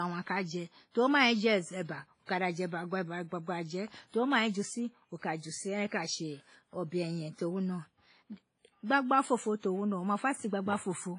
wa ka je, to mai je ebe ka da bu eba gba je to mai je usin o ka da je usin, eren ka tse obeyen to wino gbagba fofo to wino, wo ma fẹ se igbagba ofofo,